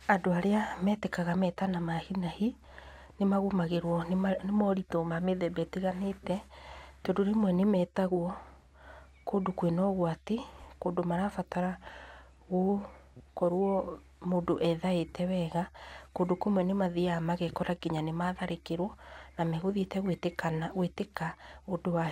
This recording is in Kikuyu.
Andũ arĩa metĩkaga metĩka ma hi na hi nĩ magũmagĩrwo nĩ moritũ ma mĩthemba ĩtiganĩte, tondũ rĩmwe nĩ metagwo kũndũ kwĩna ũgwati kũndũ marabatara mũndũ akorwo ethaĩte wega. Kũndũ kũmwe nĩ mathiaga magekora nginya nĩ matharĩkĩrwo, na magũthiĩte gũĩtĩka ũndũ wa